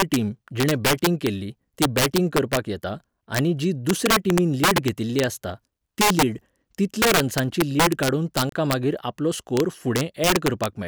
team, जिणे batting केल्ली, ती बॅटिंग करपाक येता, आनी जी दुसरे टिमीन लीड घेतिल्ली आसता, ती लीड, तितल्या रन्सांची लीड काडून तांकां मागीर आपलो स्कोर फुडें ऍड करपाक